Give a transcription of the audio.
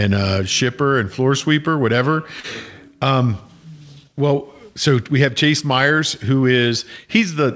and uh, shipper and floor sweeper, whatever. Um, well, so we have Chase Myers, who is he's the